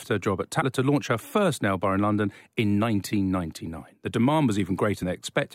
her job at Tatler to launch her first nail bar in London in 1999. The demand was even greater they expected,